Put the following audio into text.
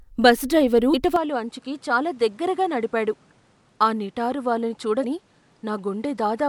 bus driver ఏటవాలు అంచుకి చాలా దగ్గరగా నడిపాడు, ఆ నిటారు వాలుని చూడగానే నా గుండె దాదాపు